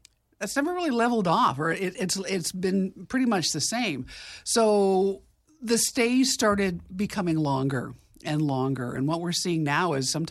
that's never really leveled off, or it, it's it's been pretty much the same. So the stays started becoming longer and longer. And what we're seeing now is